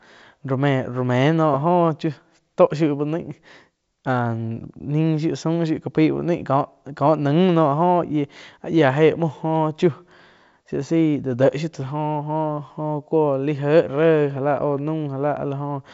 rome, rome noh pah joh chiuh tóh shiuh úh naih áh nin shiuh saum shiu ka paih uh naih kóh nain noh áh joh áh yiáh jéh muoh joh chiu, shia la sai do déh eh shiu tsa jó-jo cuoh laih éh réh já lá oh naum já la áh la joh